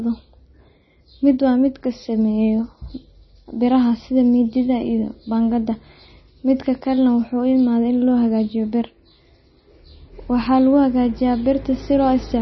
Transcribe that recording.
Mid waa mid ka sameeyo, beraha sida miidiyada iyo baanqada. Midka karnaa wuxuu imaa in loo hagaajiyo ber. Waxaad waa gaajaa barta si loo